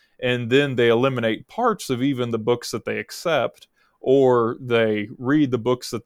and then they eliminate parts of even the books that they accept or they read the books that